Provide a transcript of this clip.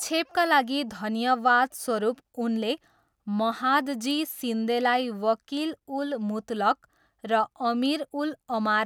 हस्तक्षेपका लागि धन्यवादस्वरूप, उनले महादजी सिन्देलाई वकिल उल मुतलक र अमिर उल